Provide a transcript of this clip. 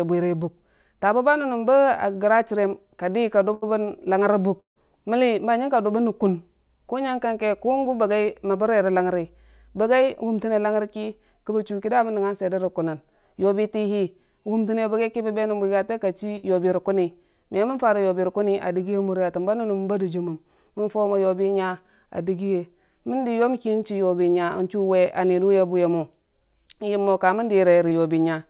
bwirai a bug, ta babba nan nam ba gro chareim ka di ka ka duban ra langngar a bug, manni ka duban ra kun, ku nyangkang ke ku gu bagi mamrere langngarii, bayai wumtanne langngar da dijiimman ki ki ba chu man nangnga swir da kunan manni wumtanne a bagiki ba chi da bwigate me nan fare yobi ra kunii a dagiye a tamba nan mam ba dijimmam man fau mo yobi nya a dagiye n'dii yom ki a chi yobi nya, n'chuwe yobi nya a nidywi a bwiya mu